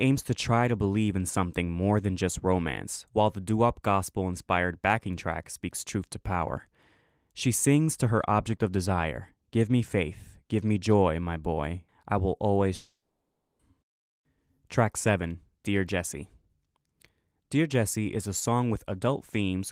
aims to try to believe in something more than just romance, while the doo gospel inspired backing track speaks truth to power. She sings to her object of desire Give me faith, give me joy, my boy, I will always Track 7 Dear Jesse. Dear Jesse is a song with adult themes